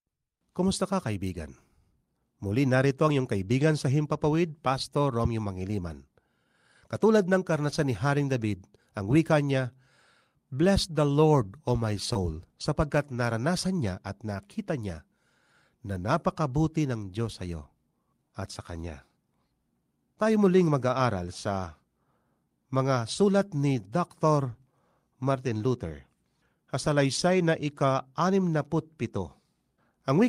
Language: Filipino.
Kumusta ka kaibigan? Muli narito ang iyong kaibigan sa Himpapawid, Pastor Romeo Mangiliman. Katulad ng karnasan ni Haring David, ang wika niya, Bless the Lord, O my soul, sapagkat naranasan niya at nakita niya na napakabuti ng Diyos sa iyo at sa Kanya. Tayo muling mag-aaral sa mga sulat ni Dr. Martin Luther kasalaysay na ika-67. Ang wika